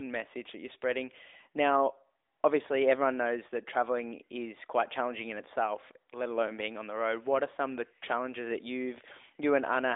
message that you're spreading. Now, obviously, everyone knows that traveling is quite challenging in itself, let alone being on the road. What are some of the challenges that you've you and Ana